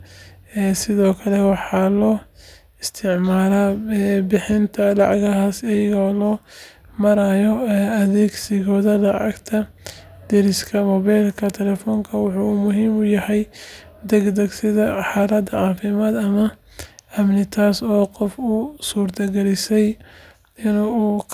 kale waxaa loo isticmaalaa bixinta lacagaha iyada oo loo marayo adeegyada lacag dirista mobaylka telefoonku waxa uu muhiim u yahay degdegga sida xaaladaha caafimaad ama amni taasoo qofka u suurtagelineysa in uu